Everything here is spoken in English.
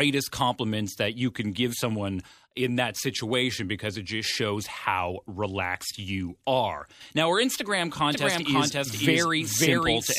greatest compliments that you can give someone in that situation because it just shows how relaxed you are. Now, our Instagram contest is very simple to